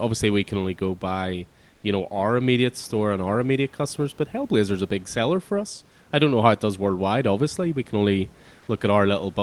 obviously we can only go by you know our immediate store and our immediate customers, but Hellblazer's a big seller for us. I don't know how it does worldwide. Obviously, we can only look at our little